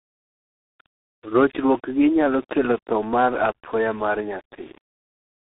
Rochruogni nyalo kelo tho ma apoya mar nyathi.